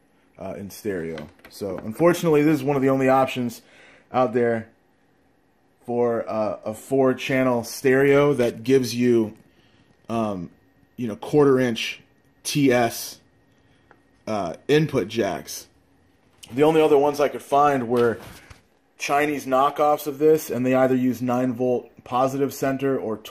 uh, in stereo. So unfortunately, this is one of the only options out there for uh, a four-channel stereo that gives you, um, you know, quarter-inch TS uh, input jacks. The only other ones I could find were Chinese knockoffs of this, and they either use 9 volt positive center or